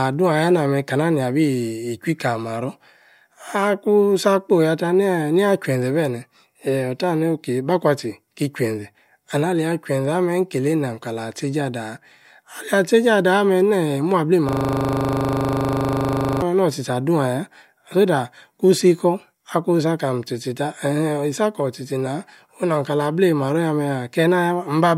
ma-dun-aya na-meh kana-nia-bi chwui-kali marror? aahkun-sah kpo-yatah neyi aah-chwuen-ze-beh-ne? eeh otah-no-ok, bakwa-tchi, ki-chwuen-ze and-aleyi-ah chwenze ameh, ikilei-nam-kalor aah tchei-ja-ada yah? aleyi-aah tchei-jei adah-ameh, nie muabli-maror nor-tchi-tchi ah-dun-ayah? so-that, kusi-kor, akun-si kam tchi-tchi tab. eehee isi-kor-tchi-tchi naah onu nam kalor abeleyi-maror yameh yah? keeh-na-yah mah?